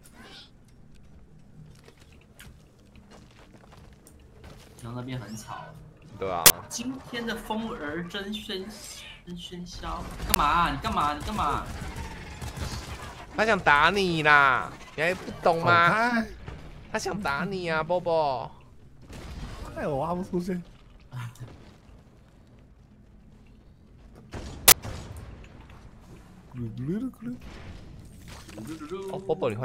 那边很吵，对啊。今天的风儿真喧，真喧嚣。干嘛？你干嘛？你干嘛？他想打你啦！你还不懂吗？他想打你呀，波波。哎，我挖不出去。绿 哦，波波，你换